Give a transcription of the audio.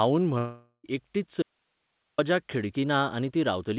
भाऊन म्हळें, एकटीच लॉजाक खिडकी ना आनी ती रावतली